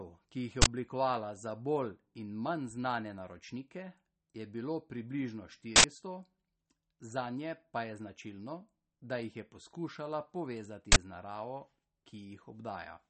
ki jih je oblikovala za bolj in manj znane naročnike, je bilo približno štiristo, zanje pa je značilno, da jih je poskušala povezati z naravo, ki jih obdaja.